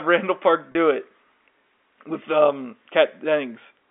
Randall Park do it with um Kat Dennings,